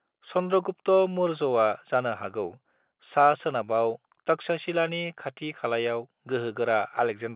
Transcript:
चंद्रगुप्त मौर्यया जानो हागौ सा-सोनाबाव तक्षशिलानि खाथि-खालायाव गोहोगोरा आलेकजेन्डारखौ